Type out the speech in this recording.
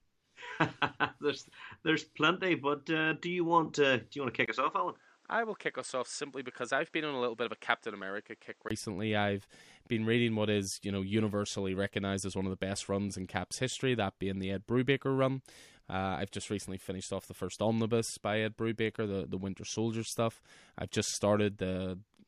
there's there's plenty, but uh, do you want to do you want to kick us off, Alan? I will kick us off simply because I've been on a little bit of a Captain America kick recently. I've been reading what is, you know, universally recognized as one of the best runs in Cap's history, that being the Ed Brubaker run. Uh, I've just recently finished off the first omnibus by Ed Brubaker, the, the Winter Soldier stuff. I've just started the